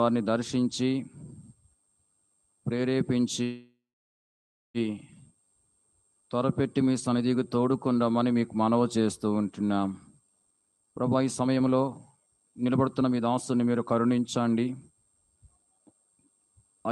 వారిని దర్శించి ప్రేరేపించి త్వరపెట్టి మీ సన్నిధికి తోడుకుందామని మీకు మనవ చేస్తూ ఉంటున్నాం ప్రభు ఈ సమయంలో నిలబడుతున్న మీ దాసుని మీరు కరుణించండి